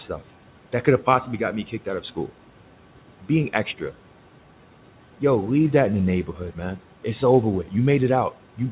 stuff that could have possibly got me kicked out of school. Being extra. Yo, leave that in the neighborhood, man. It's over with. You made it out. You